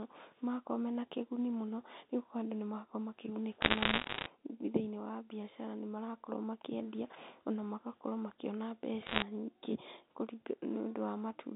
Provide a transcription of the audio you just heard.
Marakorwo mena kĩguni mũno, nĩgũkorwo andũ nĩmarakorwo makĩgunĩka namo, thĩinĩ wa biacara nĩmarakorwo makĩendia, ona magakorwo makĩona mbeca nyingĩ nĩũndũ wa matunda